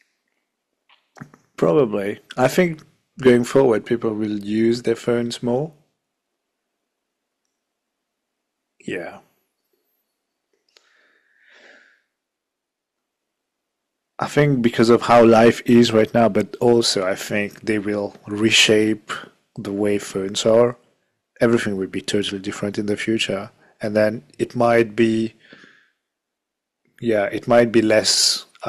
Probably. I think going forward, people will use their phones more. Yeah. I think because of how life is right now, but also I think they will reshape the way phones are. Everything will be totally different in the future. And then it might be, yeah, it might be less